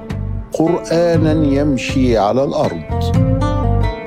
قرانا يمشي على الارض